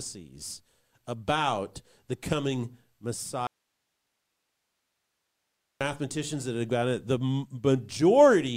prophecies about the coming Messiah. mathematicians that have got it. The majority